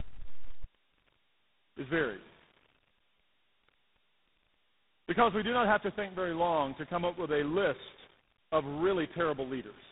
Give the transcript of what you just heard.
is varied. Because we do not have to think very long to come up with a list of really terrible leaders.